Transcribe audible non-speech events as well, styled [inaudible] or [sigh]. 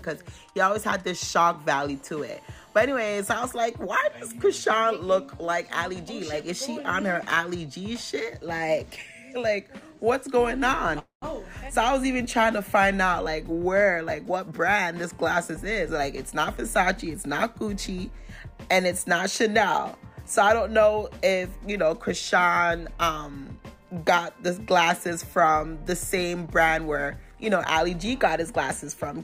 because he always had this shock value to it. But anyways, I was like, why does Chrisean look like Ali G? Oh, like, is she on her Ali G shit? [laughs] Like, like what's going on? Oh, okay. So I was even trying to find out like where, like what brand this glasses is. Like it's not Versace, it's not Gucci, and it's not Chanel. So I don't know if, you know, Chrisean um got this glasses from the same brand where you know, Ali G got his glasses from.